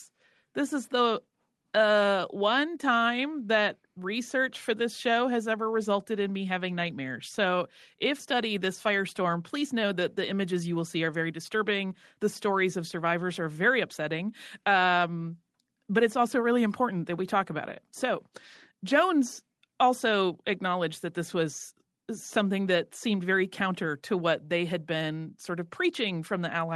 this is the uh, one time that research for this show has ever resulted in me having nightmares. So, if study this firestorm, please know that the images you will see are very disturbing. The stories of survivors are very upsetting. Um, but it's also really important that we talk about it. So, Jones also acknowledged that this was something that seemed very counter to what they had been sort of preaching from the allied